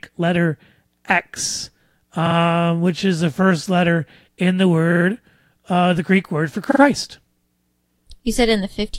letter X, um, which is the first letter in the word, uh, the Greek word for Christ. You said in the